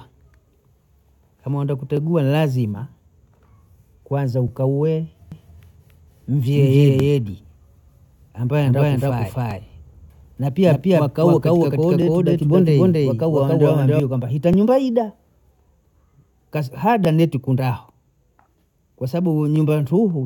kama wenda kutegua lazima, kwanza ukauwe mvyee yedi, ambaye antakufae, na pia wakauwe katika kodi tudaki bondei wakawau wandae wambie hita nyumba ida, kasi hada netikundaa, kwa sabu nyumba yentuhu